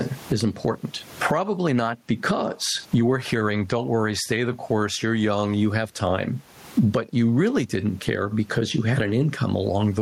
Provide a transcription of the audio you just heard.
is important. Probably not because you were hearing, don't worry, stay the course, you're young, you have time but you really didn't care because you had an income along the